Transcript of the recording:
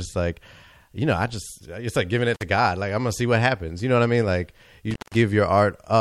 just like, you know, I just it's like giving it God. Like I'm gonna see what happens. You know what I mean? Like you give your art